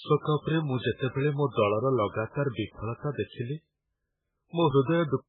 ବିଶ୍ୱକପରେ ମୁଁ ଯେତେବେଳେ ମୋ ଦଳର ଲଗାତାର ବିଫଳତା ଦେଖିଲି, ମୋ ହୃଦୟ